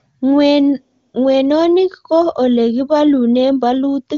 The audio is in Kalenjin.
ng'wenonik ko ole kibolunen bolutik